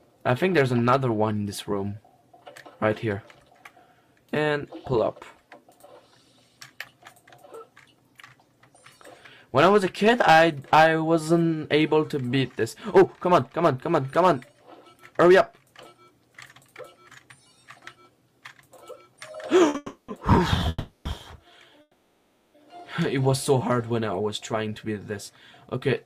I think there's another one in this room, right here. And pull up. When I was a kid, I I wasn't able to beat this. Oh, come on, come on, come on, come on. Hurry up. it was so hard when I was trying to beat this. Okay,